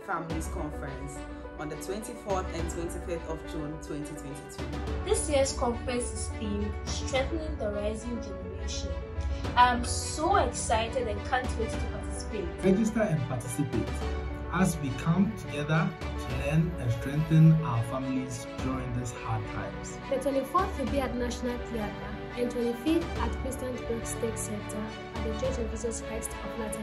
Families Conference on the 24th and 25th of June 2022. This year's conference is themed Strengthening the Rising Generation. I'm so excited and can't wait to participate. Register and participate as we come together to learn and strengthen our families during these hard times. The 24th will be at National Theatre and 25th at Christian Church Tech Center at the Church of Jesus Christ of Latter-day